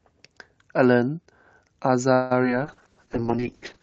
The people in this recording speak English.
Ellen Azaria and Monique